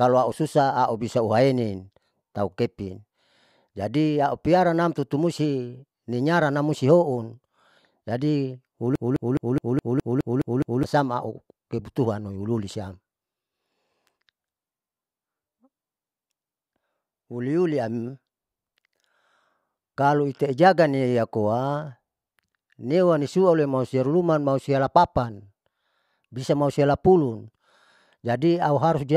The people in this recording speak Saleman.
kalo aususa aubisa uhaenin taukepin, jadi aupiaranam tutumusti ninyaranam mustihoun jadi uliuliam karnamsiamau kebutuhan loi uliulisiam uliuliam kaloitaijaga iniakoa newa nisua olemalusia luman malusia lapapa bisa malusialapulu. jadi auharusjagai